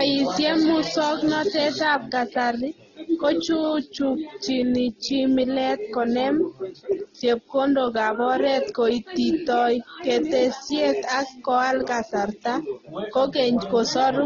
Koboisye musoknatetab kasari, kochuchukchini chi mileetab konem chepkondookab oret koititoi ketesyet ak koal kasarta: kokeny kosoru